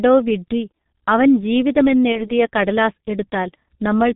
എടോ വിഡ്ഢി, അവൻ ജീവിതമെന്നെഴുതിയ കടലാസ് എടുത്താൽ നമ്മൾ